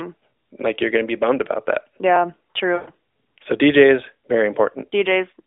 mm-hmm. like you're going to be bummed about that. Yeah, true. So DJs very important. DJs